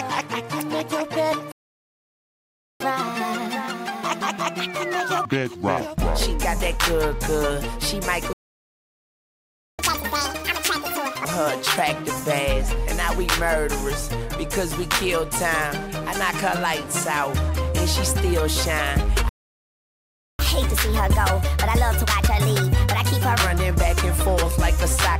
Bed rock. She got that good, good. She Michael Jackson bad. I'm attracted to her, but her attractive ass. And now we murderers because we kill time. I knock her lights out, and she still shine. I hate to see her go, but I love to watch her leave and forth like a soccer